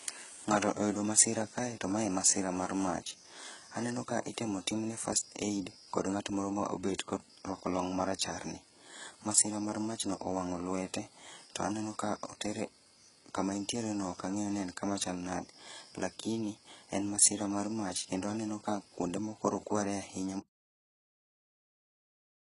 Ng'ato oyudo masira kae to ma masira mar mach. Haneno ka itemo timne first aid kod ng'at moro ma obet ko rwako long' marachar ni. Masira mar mach no owang'o lwete, to aneno ka otere, kama entiere no ok ang'eyo ni en kama chal nade, lakini en masira mar mach kendo aneno ka kwonde moko rokware ahinya